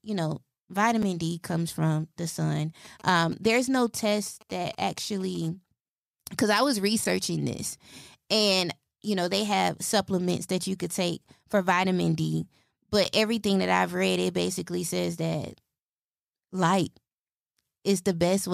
you know, vitamin D comes from the sun. Um, there's no test that actually because I was researching this and you know, they have supplements that you could take for vitamin D, but everything that I've read, it basically says that light is the best